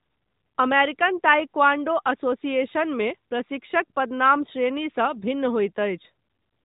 American taekwondo एसोसिएशनमे प्रशिक्षक पदनाम श्रेणीसँ भिन्न होइत अछि।